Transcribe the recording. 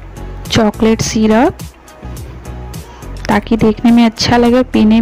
chocolate syrup ताकि देखने में अच्छा लगे और पीने